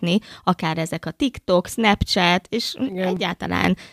akár ezek a TikTok, Snapchat, és Igen. egyáltalán